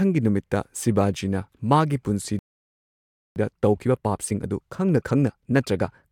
ꯅꯨꯃꯤꯠꯇ ꯁꯤꯕꯥꯖꯤꯅ ꯃꯥꯒꯤ ꯄꯨꯟꯁꯤꯗ ꯇꯧꯈꯤꯕ ꯄꯥꯞꯁꯤꯡ ꯑꯗꯨ ꯈꯪꯅ ꯈꯪꯅ ꯅꯠꯇ꯭ꯔꯒ